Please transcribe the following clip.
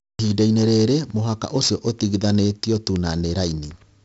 Ihinda-inĩ rĩrĩ, mũhaka ũcio ũtigithanĩtio tu na ni raini.